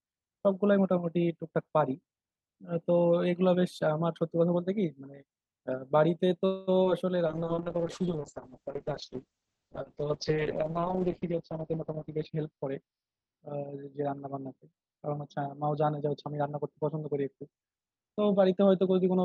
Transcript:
সবগুলাই মোটামুটি টুকটাক পারি আহ, তো এগুলা বেশ আমার সত্যি কথা বলতে কি মানে আহ, বাড়িতে তো আসলে রান্না বান্না করার সুযোগ আছে আমার বাড়িতে আসলেই আহ, তো হচ্ছে আহ, মাও দেখি যে হচ্ছে আমাকে মোটামুটি বেশ হেল্প করে আহ, যে রান্না বান্নাতে কারণ হচ্ছে মাও জানে যে হচ্ছে আমি রান্না করতে পছন্দ করি একটু তো বাড়িতে হয়তো যদি কোনো